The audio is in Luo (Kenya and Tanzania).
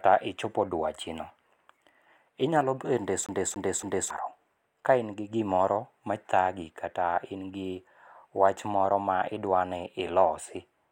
kata ichopo dwachino. Inyalo bende paro ka in gi gimoro mathagi kata in gi wach moro ma idwa ni ilosi